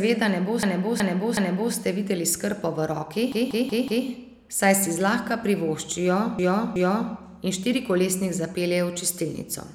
seveda ne boste videli s krpo v roki, saj si zlahka privoščijo in štirikolesnik zapeljejo v čistilnico.